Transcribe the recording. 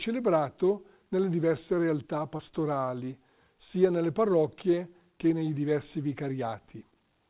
celebrato nelle diverse realtà pastorali, sia nelle parrocchie che nei diversi vicariati.